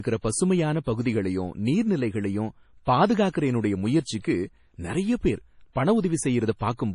இருக்கிற பசுமையான பகுதிகளையும் நீர்நிலைகளையும் பாதுகாக்கற என்னோட முயற்சிக்கு நறைய பேரு பண உதவி செய்யறத பாக்கும்போது